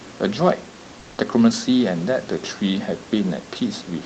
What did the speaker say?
adroit diplomacy and that the three have been at peace with